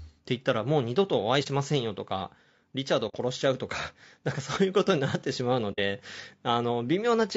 言ったら、もう二度とお会いしませんよとか、リチャード殺しちゃうとか、なんかそういうことになってしまうので、あの、微妙な違